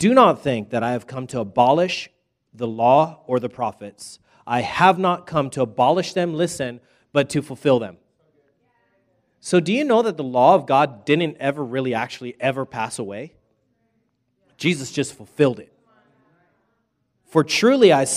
do not think that I have come to abolish the law or the prophets. I have not come to abolish them, listen, but to fulfill them. So, do you know that the law of God didn't ever really actually ever pass away? Jesus just fulfilled it. For truly I